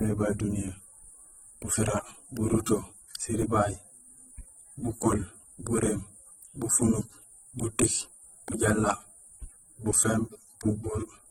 babé duniyee: bufira, buruto, éribay, bukool, buréém, bufunuk, butiik, bujééla, buféémb, bubuur,